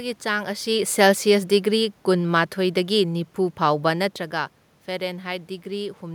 ꯆꯥꯡ ꯑꯁꯤ Celsius degree ꯀꯨꯟꯃꯥꯊꯣꯢꯗꯒꯤ ꯅꯤꯐꯨ ꯐꯥꯎꯕ ꯅꯠꯇ꯭ꯔꯒ ꯐꯩꯔꯦꯟꯍꯥꯏꯠ ꯗꯤꯒ꯭ꯔꯤ